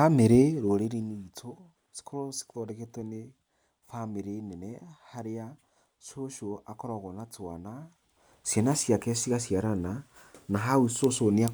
Bamĩrĩ rũrĩrĩ-inĩ rwitũ, cikoragwo cithondeketwo nĩ bamĩrĩ nene, harĩa cũcũ akoragwo na twana, ciana ciake cigaciarana, na hau cũcũ nĩ